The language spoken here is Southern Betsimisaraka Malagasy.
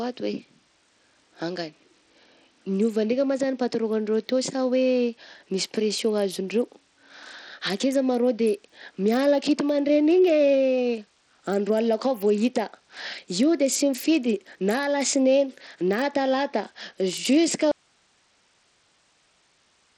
ho ato eh, angany niova ndraika nga ma zany patron andreo teo sa hoe nisy pression azondreo? Akaiza ma rô de miala akito mandraigna iny eh andro aligna koa vo hita, io de sy mifidy na alasinainy na talata jusqu'